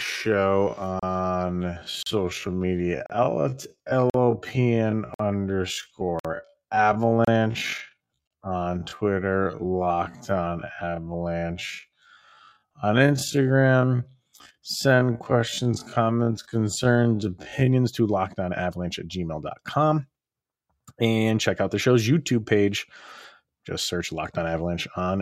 show on social media Let's LOPN underscore avalanche on Twitter, locked on avalanche on Instagram. Send questions, comments, concerns, opinions to lockedonavalanche at gmail.com. And check out the show's YouTube page. Just search Locked On Avalanche on